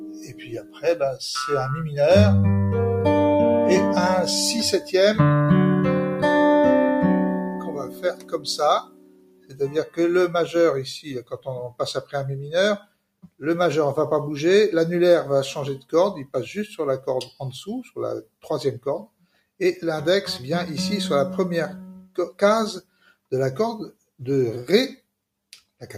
puis après, ben, c'est un Mi mineur et un Si septième qu'on va faire comme ça. C'est-à-dire que le majeur ici, quand on passe après un Mi mineur, le majeur ne va pas bouger, l'annulaire va changer de corde, il passe juste sur la corde en dessous, sur la troisième corde, et l'index vient ici sur la première case de la corde de Ré la